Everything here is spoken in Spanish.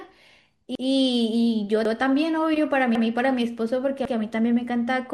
y, y yo también, obvio, para mí, para mi esposo, porque a mí también me encanta